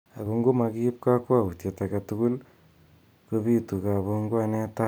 Ako ngo makiip kapkwautiet ake tugul ,kopitu kabunguanet